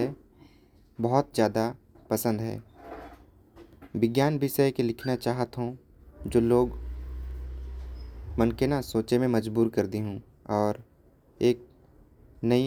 बहुत पसंद हवे। विज्ञान विषय में लिखना चाहत हो। जो लोग मन के सोचे में मजबूर कर दे ताकि। नई